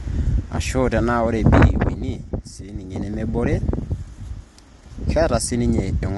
Ashu tenaa. ore Bi Winnie sininye nemebore, ketaa sininye